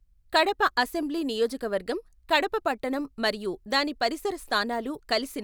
Kadapa assembly నియోజకవర్గం కడప పట్టణం మరియు దాని పరిసర స్థానాలు కలిసిన